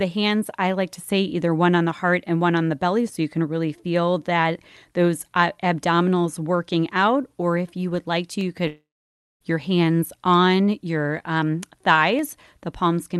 the hands, I like to say, either one on the heart and one on the belly, so you can really feel that those uh, abdominals working out. Or if you would like to, you could your hands on your um, thighs. The palms can